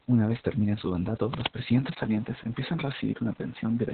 Una vez terminen su mandato los presidentes salientes empiezan a recibir una pensión